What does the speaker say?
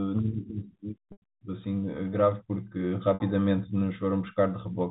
assim grave, porque rapidamente nos foram buscar de